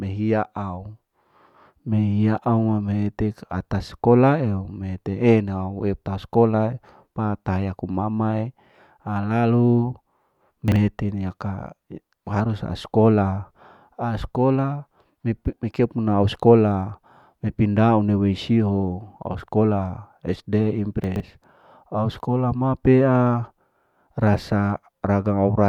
mehia au, mehia au wa metek atas skola eo mete ena ue taskola ma taheya ku mamae alalu mehete mihete nyaka war saaskola au skola mekeu puna ouskola nipindau newei siu au skola sd inpres au skola ma pea rasa ragang au